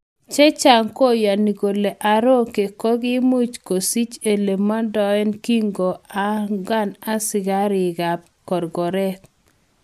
Chechang koyoni kole Aroke kokimuch kosich elemodoen kinko onkan asikarik kap korkoret.